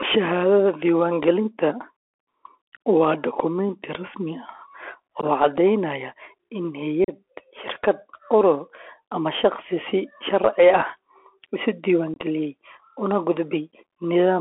Shahaadada diiwaangelinta, waa dukumenti rasmi ah oo caddaynaya in hay’ad, shirkad, urur, ama shaqsi si sharci ah isu diiwaangeliyey una gudbay nidaamkii